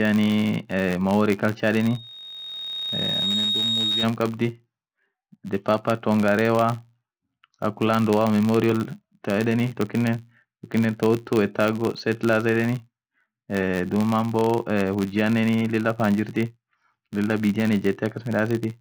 ishianiii morine culture yedheni eee aminen dhub mziam khabdhii the papeton gharewa aculand land memorion thaa yedheni tokinen taa uttu etagho settlaz yedheni ee dhub mambo hujianen lila fan jirti lila bidian ijethee akas midhasithi